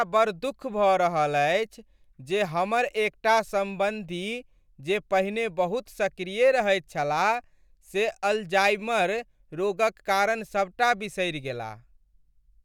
बड़ दुख भऽ रहल अछि जे हमर एकटा सम्बन्धी जे पहिने बहुत सक्रिय रहैत छलाह से अल्जाइमर रोगक कारण सबटा बिसरि गेलाह।